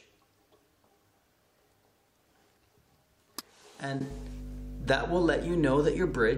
And that will let you know that your bridge